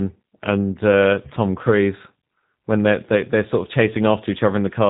and uh, Tom Cruise when they're, they, are they are sort of chasing after each other in the cars